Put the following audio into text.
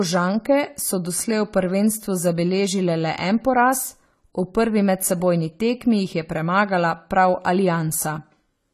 Rogožanke so doslej v prvenstvu zabeležile le en poraz, v prvi medsebojni tekmi jih je premagala prav Aliansa.